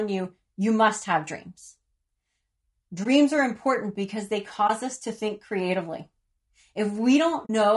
you, you must have dreams. Dreams are important because they cause us to think creatively. If we don't know